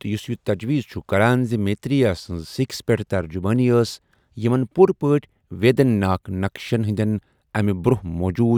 یُس یہِ تجویز چُھ کَران زِ میترِ٘یا سٕنٛزِ سِکس پیٹھ ترجٗمٲنی ٲس یمن پوٗرٕ پٲٹھۍ ویدین ناك نقشن ہندین اَمہِ برونہہ موجوُد